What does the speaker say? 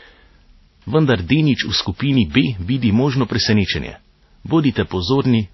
Vendar Denič v skupini B vidi možno presenečenje: "Bodite pozorni